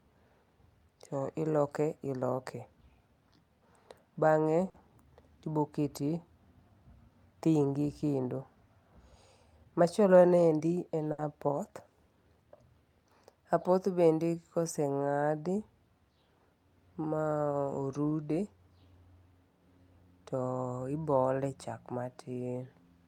to iloke iloke. Bang'e ibokete thenge kendo. Machielo niendi en apoth. Apoth bende kosenng'adi ma orude, to ibo ole chak matin.